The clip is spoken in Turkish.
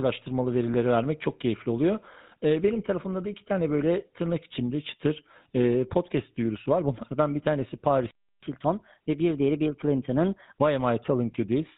karşılaştırmalı verileri vermek çok keyifli oluyor. Ee, benim tarafımda da iki tane böyle tırnak içinde çıtır e, podcast duyurusu var. Bunlardan bir tanesi Paris Hilton ve bir diğeri Bill Clinton'ın Why Am I Telling You This